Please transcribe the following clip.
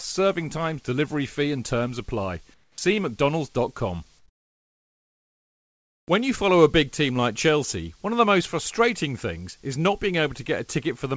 serving times, delivery fee, and terms apply. See McDonald's.com. When you follow a big team like Chelsea, one of the most frustrating things is not being able to get a ticket for the